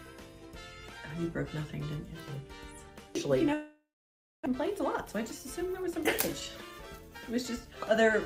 Oh, you broke nothing, didn't you? Actually, you know, complains a lot, so I just assumed there was some breakage. It was just other